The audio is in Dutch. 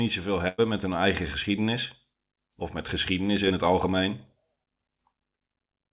niet zoveel hebben met hun eigen geschiedenis? Of met geschiedenis in het algemeen?